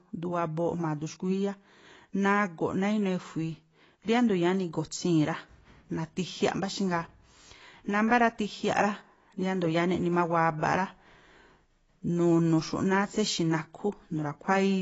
duun wabooꞌ jma̱a duun xkuíyá. Nagu̱ꞌ náa̱ inuu e̱jui̱i, riájndo̱ yáá nigu̱tsii̱n rá, natijiaꞌ mbáxngaa, námbá ratijiaꞌ rá, yáá riándo̱ yáá neꞌni má wabaꞌ rá, nu̱nu̱xu̱ꞌ náa̱ tséxi̱ nakhú nu̱ra̱khuáá